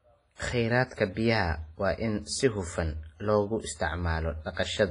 Kheyraadka biyaha waa in si hufan loogu isticmaalo dhaqashada